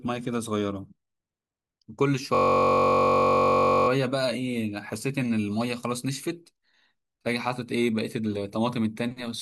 مية كده صغيرة كل شوية بقى ايه حسيت ان المية خلاص نشفت تاجي حاطط ايه بقية الطماطم التانية والصوص